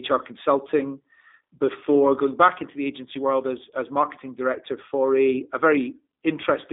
HR consulting before going back into the agency world as as marketing director for a, a very interesting